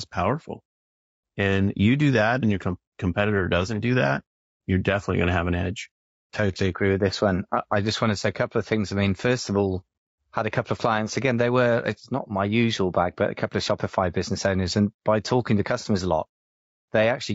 is powerful. And you do that and your com- competitor doesn't do that, you're definitely going to have an edge. Totally agree with this one. I, I just want to say a couple of things. I mean, first of all, had a couple of clients. Again, they were, it's not my usual bag, but a couple of Shopify business owners. And by talking to customers a lot, they actually